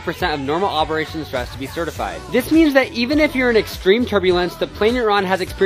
of normal operation stress to be certified. This means that even if if you're in extreme turbulence, the plane you're on has experienced